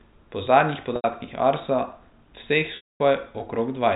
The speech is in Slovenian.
Po zadnjih podatkih Arsa vseh skupaj okrog